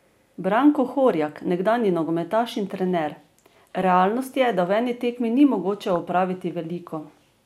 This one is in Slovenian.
Branko Horjak, nekdanji nogometaš in trener: 'Realnost je, da v eni tekmi ni mogoče opraviti veliko.